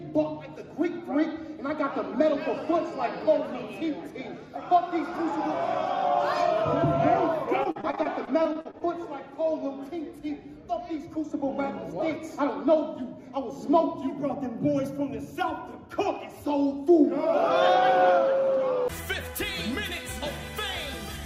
buck like the Greek freak. And I got the metal for Footz like Bowman TT. Fuck these crucible. I got the metal for Footz like Polo TT. Fuck these crucible rappers. Dicks. I don't know you. I will smoke you. Brought them boys from the south to cook and soul food. 15 minutes of fame.